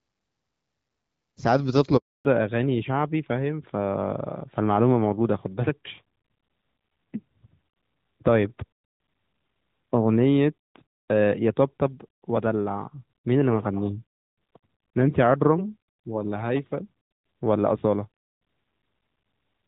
ساعات بتطلب كده اغاني شعبي فاهم ف... فالمعلومه موجوده خد بالك طيب اغنيه آه، يطبطب ودلع مين اللي مغنيها نانسي عجرم ولا هيفا ولا أصالة